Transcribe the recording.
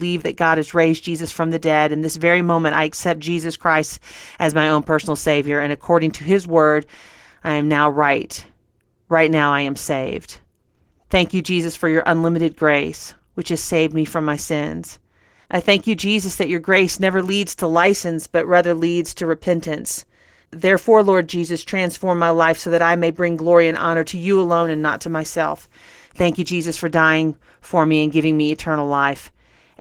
believe that God has raised Jesus from the dead. In this very moment, I accept Jesus Christ as my own personal Savior, and according to His word, I am now right. Right now, I am saved. Thank you, Jesus, for your unlimited grace, which has saved me from my sins. I thank you, Jesus, that your grace never leads to license, but rather leads to repentance. Therefore, Lord Jesus, transform my life so that I may bring glory and honor to you alone and not to myself. Thank you, Jesus, for dying for me and giving me eternal life.